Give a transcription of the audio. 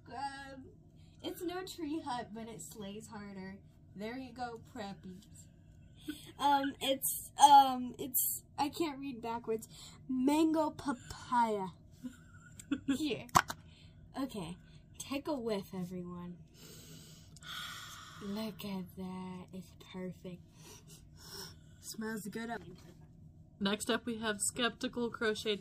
scrub. It's no tree hut, but it slays harder. There you go, preppies. Um, it's, um, it's, I can't read backwards. Mango papaya. Here. Okay. Take a whiff, everyone. Look at that. It's perfect. Smells good. Next up, we have Skeptical Crocheted